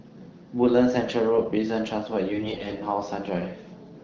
Woodlands Centre Road Prison Transport Unit and How Sun Drive